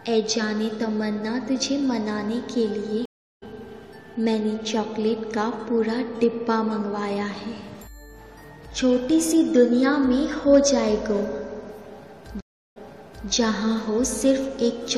ए जाने तमन्ना तुझे मनाने के लिए मैंने चॉकलेट का पूरा डिब्बा मंगवाया है छोटी सी दुनिया में हो जाए गो जहाँ हो सिर्फ एक